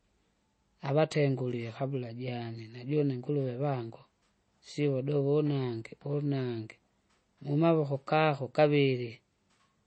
avatengulie kabla jane nejune inguluwe vangu sio uvudovo unange unange, mumavoko kako kavil.